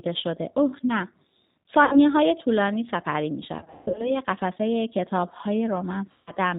شده اوه نه ثانیه های طولانی سپری می شود جلوی قفسه کتاب های رومنس قدم